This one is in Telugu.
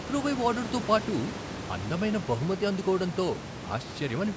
మైక్రోవేవ్ ఆర్డర్తో పాటు అందమైన బహుమతి అందుకోవడంతో ఆశ్చర్యమనిపించింది.